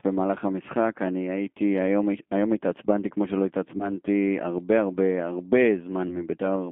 במהלך המשחק. אני הייתי, היום, היום התעצבנתי כמו שלא התעצבנתי הרבה הרבה הרבה זמן מביתר